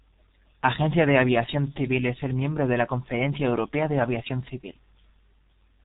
Agencia de aviación civil es el miembro de la Conferencia Europea de Aviación Civil.